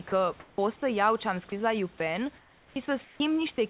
adică pot să iau ce am scris la UPenn și să schimb niște